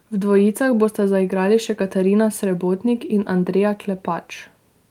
V dvojicah bosta zaigrali še Katarina Srebotnik in Andreja Klepač.